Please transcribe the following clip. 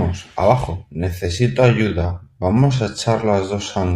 vamos, abajo , necesito ayuda! ¡ vamos a echar las dos